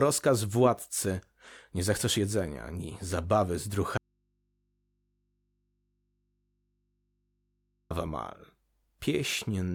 rozkaz władcy. Nie zechcesz jedzenia, ani zabawy z druchami. Hawamal, pieśń